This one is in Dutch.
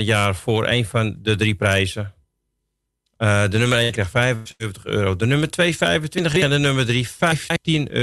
het jaar voor een van de drie prijzen. Eh, de nummer 1 krijgt 75 euro, de nummer 2 25 en de nummer 3 15